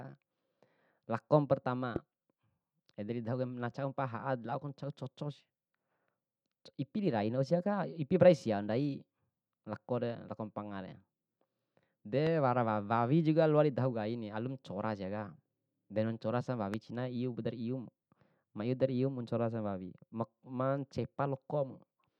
Lakom pertama, ede didahu kaim nacau mpa'a ha'a, laoku na cau coco, ipi diraina siaka, ipipu rai sia ndai, lakore lako mpangare. De wara wa- wawi juga loa didahu kaini, alum ncora siaka, de nancora sa wawi cina iu darium, ma iur da iummu, mancora sawawi, ma- mancepa lokomu,